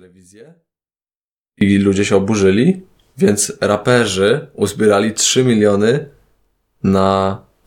telewizję i ludzie się oburzyli, więc raperzy uzbierali 3 miliony na